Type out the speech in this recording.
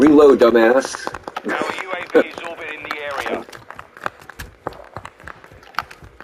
reload, dumbass. Our the area.